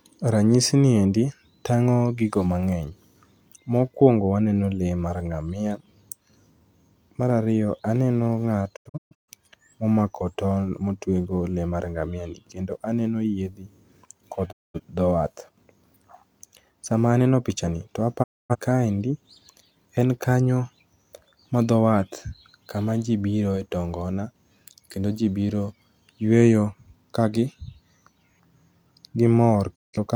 Ranyisi ni endi tang'o gik mang'eny. Mokuongo waneno lee mar ngamia, mar ariyo aneno ng'ato omako tol motwe go le mar ngamiani, kendo aneno yiedhi kod dho wath. Sama aneno pichani to aparo kaendi en kanyo madho wath kama ji biro too ngona kendo ji biro yueyo ka gimor ka